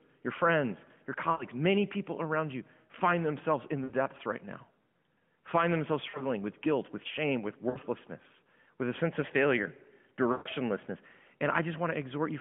your friends, your colleagues, many people around you find themselves in depths right now, find themselves struggling with guilt, with shame, with worthlessness, with a sense of failure, directionlessness. And I just want to exhort you,